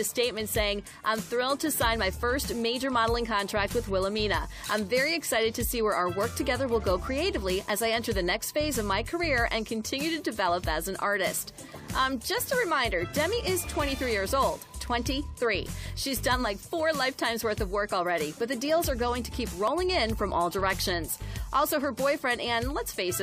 a statement saying, I'm thrilled to sign my first major modeling contract with Wilhelmina. I'm very excited to see where our work together will go creatively as I enter the next phase of my career and continue to develop as an artist. Um, just a reminder Demi is 23 years old. 23. She's done like four lifetimes worth of work already, but the deals are going to keep rolling in from all directions. Also, her boyfriend and, let's face